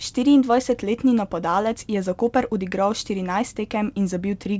Štiriindvajsetletni napadalec je za Koper odigral štirinajst tekem in zabil tri